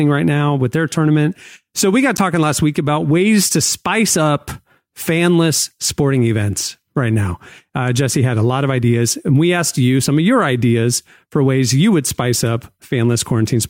right now with their tournament. So we got talking last week about ways to spice up fanless sporting events right now. Uh, Jesse had a lot of ideas, and we asked you some of your ideas for ways you would spice up fanless quarantine